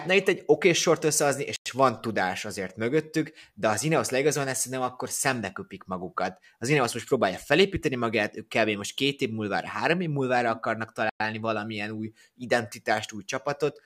itt egy okés sort összehozni, és van tudás azért mögöttük, de az Ineos lesz, nem akkor szembe köpik magukat. Az Ineos most próbálja felépíteni magát, ők kb. most két év múlvára, három év múlvára akarnak találni valamilyen új identitást, új csapatot,